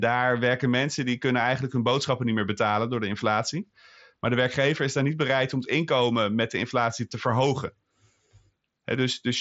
daar werken mensen die kunnen eigenlijk hun boodschappen niet meer betalen door de inflatie. Maar de werkgever is daar niet bereid om het inkomen met de inflatie te verhogen. dus, dus